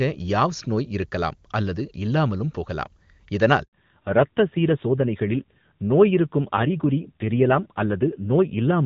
yaws நோய் இருக்கலாம் அல்லது இல்லாமலும் போகலாம், இதனால் இரத்த சீர சோதனைகளில் நோய் இருக்கும் அறிகுறி தெரியலாம் அல்லது நோய் இல்லாமலும்